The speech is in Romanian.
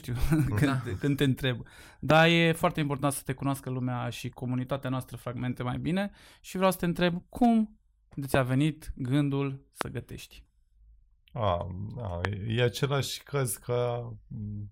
știu când, da. când te întreb. Dar e foarte important să te cunoască lumea și comunitatea noastră fragmente mai bine și vreau să te întreb cum de ți-a venit gândul să gătești? A, a, e același caz ca mm,